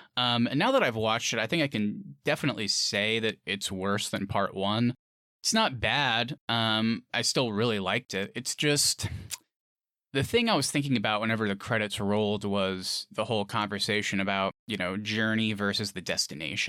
um, and now that i've watched it i think i can definitely say that it's worse than part one it's not bad um, i still really liked it it's just the thing i was thinking about whenever the credits rolled was the whole conversation about you know journey versus the destination